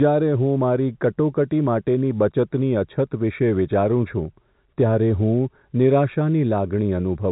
જ્યારે હું મારી કટોકટી માટેની બચતની અછત વિશે વિચારું છું, ત્યારે હું નિરાશાની લાગણી અનુભવું